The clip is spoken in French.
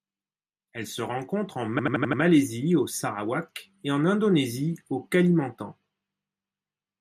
Elle se rencontre en Malaisie au Sarawak et en Indonésie au Kalimantan.